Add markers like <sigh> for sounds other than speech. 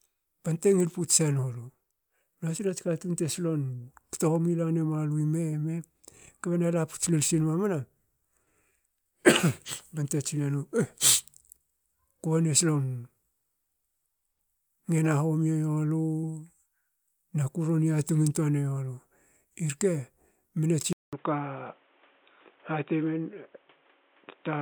bante ngil kto puts senulu nua smats katun te slon kto homi lane malui me ni me kbe na laputs lol sin mamana <noise> bante tsinenu,"oh kubanie slon ngena homi yolu naku ron yatung intui yolu". irke mne tsinna luka hate miyen ta